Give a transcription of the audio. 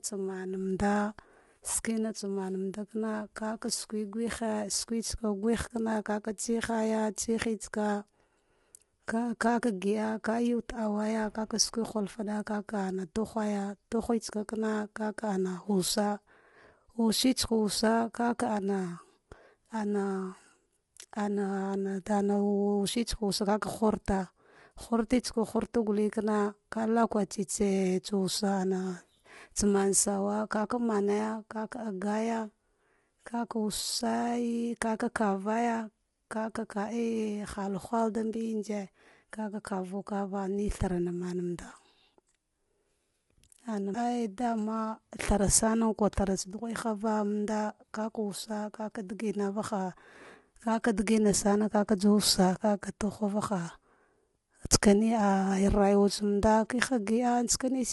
tsamanta shivi tsa manda kara, kaka suke guhe suvetsaka guh-kana. vaka tsihaya tsehe tsaka vavaka ka gida ka yuvo ta auwaya kaka ana tuhaya luhe tsava kana vaka vaka suke nufada ka tukeya tuhika kana ka wusa, wuse kava wusa kaka ana ana ana dan wusutseka wusa, ka hurta hurte tsa huta ka lokaci luwuse ana tsa man sawa va manaya ka ka gaga kaka wusai ka ka kavayal kakaci halulal dame engy ka kavu kalea mthrana mammarda dama thara sanakwa tharatha dughehava manda ka ka wusa kaka digma vaha. kaka adigina sane da wusa valna kava tuhavaha tsarkma ali rayuwa tsanda gida shikne